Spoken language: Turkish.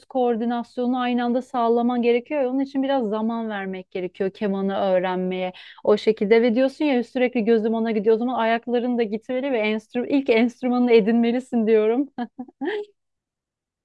koordinasyonu aynı anda sağlaman gerekiyor. Onun için biraz zaman vermek gerekiyor kemanı öğrenmeye. O şekilde ve diyorsun ya sürekli gözüm ona gidiyor. O zaman ayakların da gitmeli ve enstrü ilk enstrümanını edinmelisin diyorum.